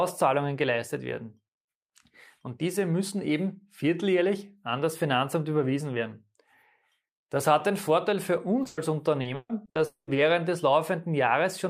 Vorauszahlungen geleistet werden. Und diese müssen eben vierteljährlich an das Finanzamt überwiesen werden. Das hat den Vorteil für uns als Unternehmer, dass während des laufenden Jahres schon